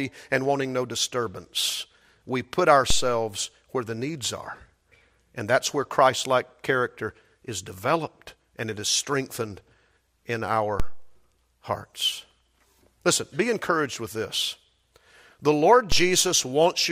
and wanting no disturbance. We put ourselves where the needs are. And that's where Christ like character is developed and it is strengthened in our hearts. Listen, be encouraged with this. The Lord Jesus wants